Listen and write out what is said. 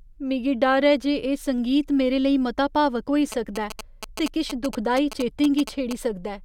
मिगी डर ऐ जे एह् संगीत मेरे लेई मता भावुक होई सकदा ऐ ते किश दुखदाई चेतें गी छेड़ी सकदा ऐ।